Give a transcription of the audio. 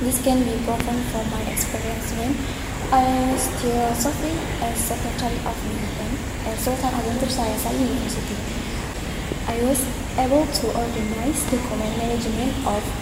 This can be proven from my experience when I was still serving as secretary of the UN. Sultan Ageng Tirtayasa University. I was able to organize the common management of